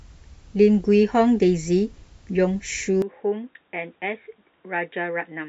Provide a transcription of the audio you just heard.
Lim Quee Hong Daisy Yong Shu Hoong and S Rajaratnam